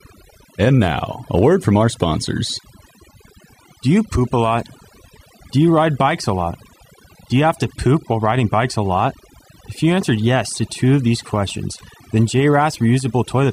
And now a word from our sponsors. Do you poop a lot? Do you ride bikes a lot? Do you have to poop while riding bikes a lot? If you answered yes to two of these questions, then JRAS reusable toilet